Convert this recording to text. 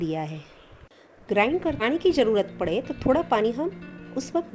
दिया है ग्राइंड करते पानी की ज़रूरत पड़े तो थोड़ा पानी हम उस वक्त